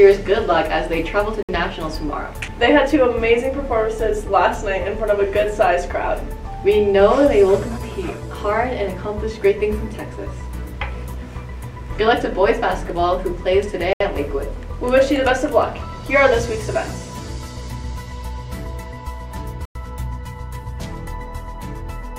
good luck as they travel to nationals tomorrow. They had two amazing performances last night in front of a good-sized crowd. We know they will compete hard and accomplish great things in Texas. Good luck to boys basketball who plays today at Lakewood. We wish you the best of luck. Here are this week's events.